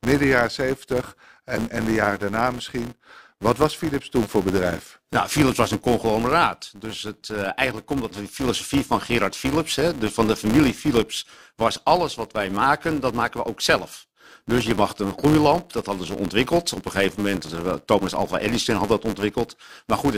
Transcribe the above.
midden jaren 70 en, en de jaren daarna misschien. Wat was Philips toen voor bedrijf? Nou, Philips was een conglomeraat. Dus het, eh, eigenlijk komt dat de filosofie van Gerard Philips. Hè, dus van de familie Philips was alles wat wij maken, dat maken we ook zelf. Dus je mag een gloeilamp, dat hadden ze ontwikkeld. Op een gegeven moment, eh, Thomas Alva Edison had dat ontwikkeld. Maar goed, dat